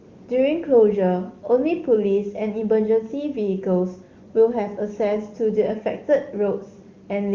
during closure only police and emergency vehicles will have access to the affected roads and